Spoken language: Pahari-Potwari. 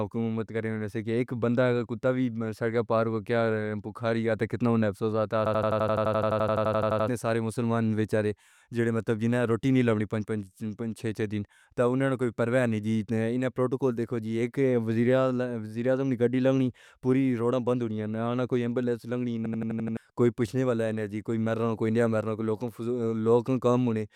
حکومت کرں جیسے کہ اک بندہ کُتا وی سڑک پار کیا؟ بخاری آتے کِنّے افسوس آندا سارے مسلمان بیچارے جو مطلب ایہ روٹی نہیں لگی۔ پنج پنج، پنج چھہ دین تاں اُنہاں نے کوئی پرواہ نہیں۔ جتنے پروٹوکول دیکھو جی اک۔ وزیرے وزیرے آدم دی گڈّی لگّݨی۔ پوری روڈ بند ہونیاں نہ کوئی ایمبولینس لگّݨی کوئی پُچھݨ والا ہے نہ جی کوئی مارنا کوئی انڈیا میرج دے لوکل لوکاں دا من۔